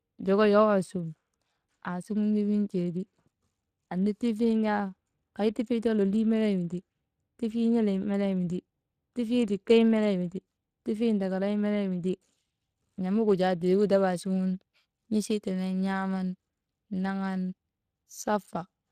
joko yowoo sun aasuŋu ti win̰tee ti anti tifin kaa kay tifii too lolii melee windi, tifii n̰ilii melee windi, tifii likey melee windi tifii ndakalay melee windi. N̰amuk gu jaa deegu dabaa suŋun n̰isii tenen n̰aaman naŋan safa